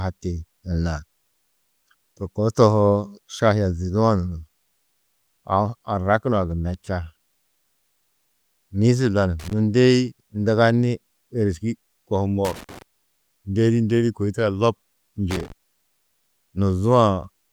yuhati anna-ã. To koo tohoo šahi a zudu-ã aũ arrakunã gunna ča. Ŋîzu lanu nû ndeî nduganî êriski kohumo, ndedî ndediî kôi turoa lobnji nuzuã